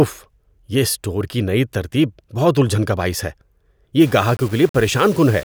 If, یہ store کی نئی ترتیب بہت الجھن کا باعث ہے۔ یہ گاہکوں کے لیے پریشان کن ہے۔